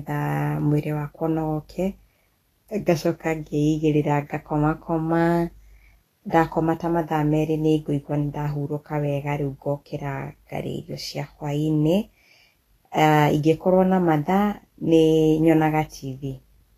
mwĩrĩ wakwa ũnogoke. Ngacoka ngeigĩrĩra ngakoma koma. Ndakoma ta mathaa merĩ nĩ ngũigwa nĩ ndahurũka wega, rĩu ngookĩra ngarĩa irio cia hwaĩ-inĩ. Ingĩkorwo na mathaa, nĩ nyonaga TV .